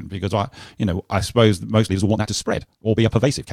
Because I, you know, I suppose most leaders will want that to spread or be a pervasive